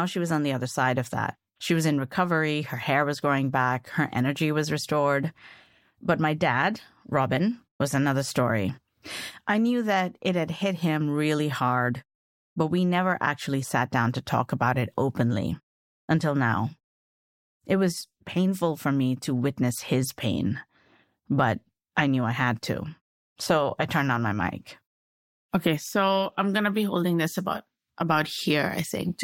she was on the other side of that. She was in recovery, her hair was growing back, her energy was restored. But my dad, Robin, was another story. I knew that it had hit him really hard, but we never actually sat down to talk about it openly until now. It was painful for me to witness his pain, but I knew I had to. So I turned on my mic. Okay, so I'm gonna be holding this about about here, I think.